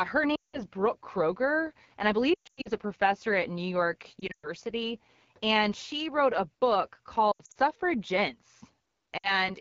her name is Brooke Kroeger, and I believe she is a professor at New York University. And she wrote a book called Suffragents,